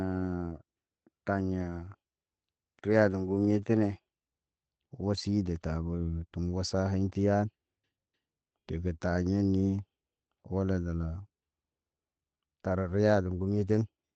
Taɲa. Tuwadi ŋgumutine. Woside detaboo tum wasa hiɲ tiya. Dega taye ɲenii, wolo dala. Kara riyadə də mitiŋg.